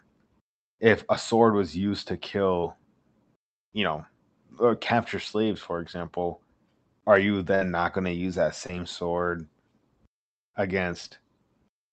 if a sword was used to kill, you know, or capture slaves, for example, are you then not going to use that same sword against